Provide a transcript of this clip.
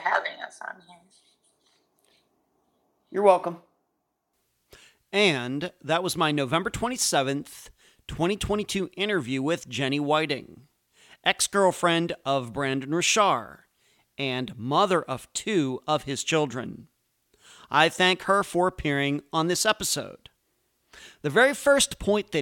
having us on here. You're welcome. And that was my November 27th, 2022 interview with Jenny Whiting, ex girlfriend of Brandon Rashar, and mother of two of his children. I thank her for appearing on this episode. The very first point that